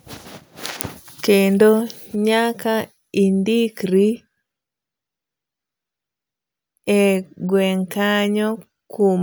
Kendo nyaka indikri e gweng' kanyo kumi